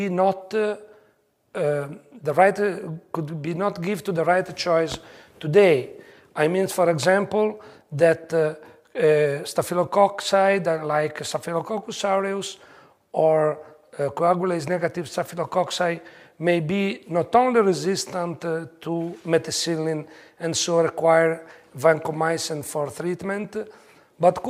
not uh, the right uh, could be not give to the right choice today. I mean, for example, that uh, uh, staphylococci like Staphylococcus aureus or uh, coagulase negative staphylococci may be not only resistant uh, to methicillin and so require vancomycin for treatment, but